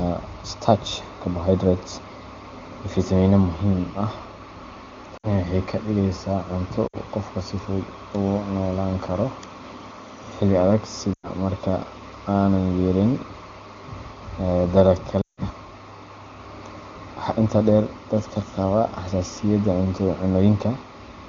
starch, carbohydrates, iyo fiitamiino muhiim ah. Tani waxay ka dhigaysaa cunto uu qofku si fudud ugu noolaan karo xilli adag sida marka aanay jirin dalag kale. Waxaa intaa dheer, dadka qaba xasaasiyadda cunnooyinka